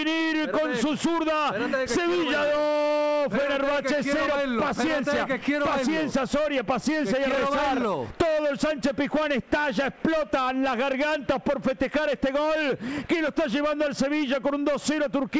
definir con su zurda. Sevilla 2, Fenerbahce 0. Paciencia. Paciencia, Soria, paciencia y a rezar. Todo el Sánchez Pijuán estalla, en las gargantas por festejar este gol que lo está llevando el Sevilla con un 2-0 a